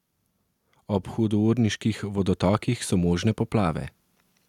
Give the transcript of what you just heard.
Ob hudourniških vodotokih so možne poplave.